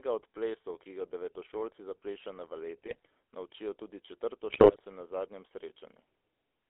od plesov, ki ga devetošolci zaplešejo na valeti, naučijo tudi četrtošolce na zadnjem srečanju.